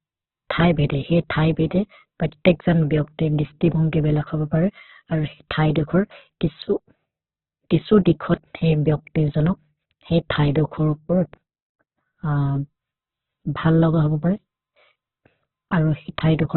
थै भेदे, हे थै भेदे, पति तेक् जान् ब्यक्तिर् निस्तिभौन् के बेल खप प्रए। अरो हे थै देखर् किसु, किसु देखर् हे ब्यक्तिर् जानु। हे थै देखर् परत् भल् लग हप प्रए। अरो हे थै देखर्